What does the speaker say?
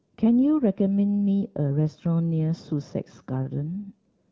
can you recommend me a restaurant near Sussex Garden